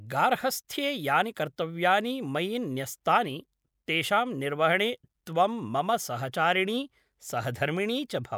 गार्हस्थ्ये यानि कर्तव्यानि मयि न्यस्तानि तेषां निर्वहणे त्वं मम सहचारिणी सहधर्मिणी च भव।